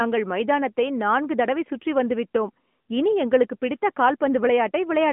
நாங்கள் மைதானத்தை நான்கு தடவை சுற்றி வந்து விட்டோம் இனி எங்களுக்கு பிடித்த கால்பந்து விளையாட்டை விளையாட